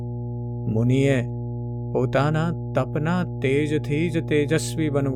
મુનિએ પોતાના તપના તેજથી જ તેજસ્વી બનવું